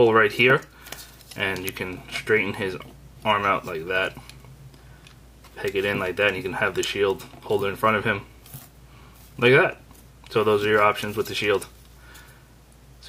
hole right here, and you can straighten his arm out like that. Peg it in like that, and you can have the shield holder in front of him, like that. So those are your options with the shield. So